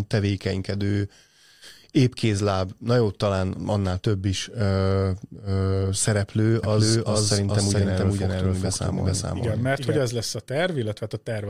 tevékenykedő épp kézláb, na jó, talán annál több is ö, ö, szereplő, az, az szerintem ugyanerről fog tudni beszámolni. Igen, mert hogy ez lesz a terv, illetve hát a terv